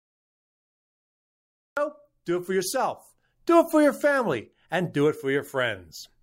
so. Do it for yourself, do it for your family, and do it for your friends.